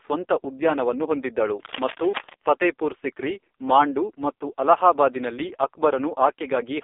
ಸ್ವಂತ ಉದ್ಯಾನವನ್ನು ಹೊಂದಿದ್ದಳು, ಮತ್ತು ಫತೇಪುರ್ ಸಿಕ್ರಿ, ಮಾಂಡು ಮತ್ತು ಅಲಹಾಬಾದಿನಲ್ಲಿ ಅಕ್ಬರನು ಆಕೆಗಾಗಿ